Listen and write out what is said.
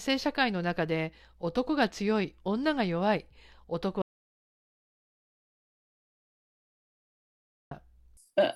性社会の中で男が強い、女が弱い、男な。But